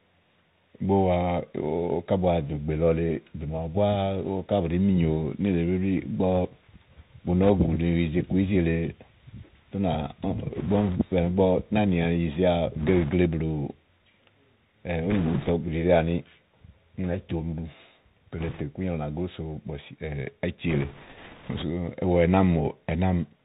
ígbɔ ówo wawa, ówo ká bu wa ɖò ìgbè lɔ lèe màawu káa ówo ká bu wa ɖèé mi nyòo nélèe blìblíì, ígbɔ bu nɔ ùgù ni u yize iku ízi èle, ú nà ígbɔ úni hià ígbɔ náàni yizea gegle blù ówò nì bùtɔ, bùɖìɖe àni ú nàá yi tòo ɖuɖu kele tè ikúnyà nà glósrɛ bɔ̀sì áyiti èle. úni sú ówo ɛnɛ́ àámi mò